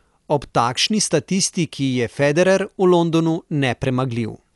Ob takšni statistiki je Federer v Londonu nepremagljiv.